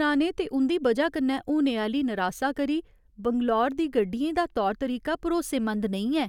कराने ते उं'दी बजाह् कन्नै होने आह्‌ली नरासा करी बंगलूरू दी गड्डियें दा तौर तरीका भरोसेमंद नेईं ऐ।